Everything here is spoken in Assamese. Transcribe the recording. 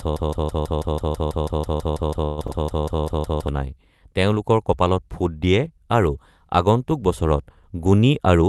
জনায়, তেওঁলোকৰ কপালত ফোঁট দিয়ে আৰু আগন্তুক বছৰত গুণী আৰু